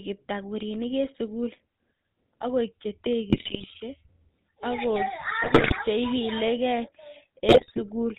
kiptakurinik en sukul, akoik chetekisisyee, akoik cheikiligei, en sugul